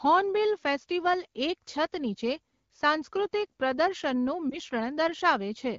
Hornbill festival એક છત નીચે સાંસ્કૃતિક પ્રદર્શનનું મિશ્રણ દર્શાવે છે.